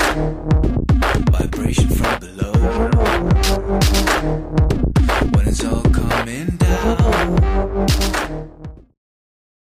When it's all coming down I'll